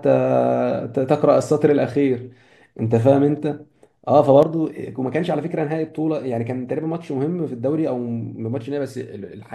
ت- تقرأ السطر الأخير أنت فاهم أنت؟ أه فبرضه وما كانش على فكرة نهائي بطولة يعني كان تقريبا ماتش مهم في الدوري أو م- ماتش نهائي بس ال- الح-